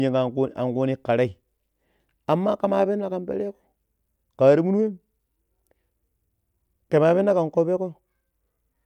penijin akuni ka rei. Amm kama penna kan penerego kari mumu wem, kama penna, kan kopeko